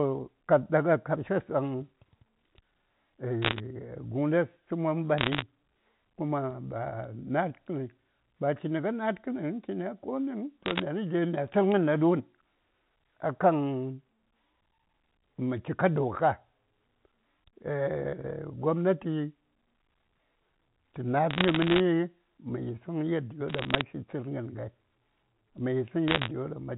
﻿Toh kad daga karshes guŋdəs təman ɓani kuma ba na:d kəni, ba chi nə a na:d kəniŋ ba koni toh myani dai mi ŋa tsəngən ɗa ɗu:n akan mə chika doka gobnati tə na:d mi məni mə yisəŋ yaddiyoɗaŋ ma fi tsəngən ŋai mə yisəŋ yaddiyoɗaŋ ma